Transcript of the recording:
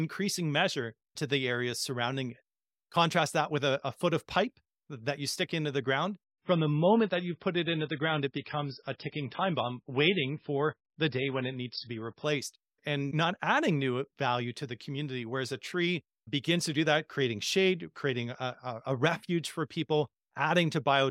increasing measure to the areas surrounding it. Contrast that with a, a foot of pipe that you stick into the ground, from the moment that you put it into the ground, it becomes a ticking time bomb waiting for the day when it needs to be replaced and not adding new value to the community. Whereas a tree begins to do that, creating shade, creating a, a refuge for people, adding to